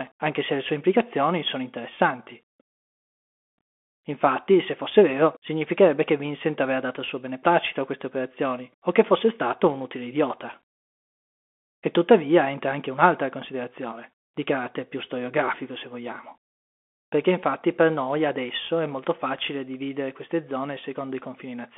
anche se le sue implicazioni sono interessanti. Infatti, se fosse vero, significherebbe che Vincent aveva dato il suo beneplacito a queste operazioni, o che fosse stato un utile idiota. E tuttavia entra anche un'altra considerazione, di carattere più storiografico se vogliamo. Perché infatti per noi adesso è molto facile dividere queste zone secondo i confini